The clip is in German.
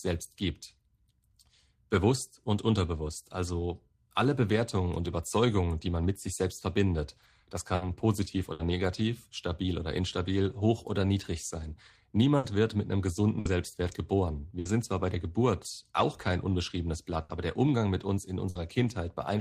selbst gibt. Bewusst und unterbewusst, also alle Bewertungen und Überzeugungen, die man mit sich selbst verbindet, das kann positiv oder negativ, stabil oder instabil, hoch oder niedrig sein. Niemand wird mit einem gesunden Selbstwert geboren. Wir sind zwar bei der Geburt auch kein unbeschriebenes Blatt, aber der Umgang mit uns in unserer Kindheit beeinflusst